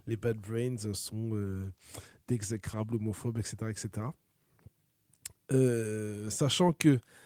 les bad brains sont d'exécrables homophobes, etc., etc. sachant que